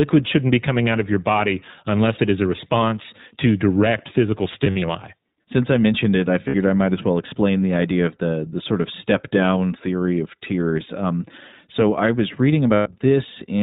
Liquid shouldn't be coming out of your body unless it is a response to direct physical stimuli since I mentioned it, I figured I might as well explain the idea of the the sort of step down theory of tears. Um, so I was reading about this